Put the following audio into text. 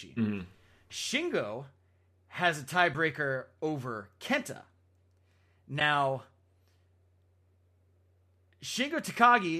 Mm-hmm. Shingo has a tiebreaker over Kenta. Now, Shingo Takagi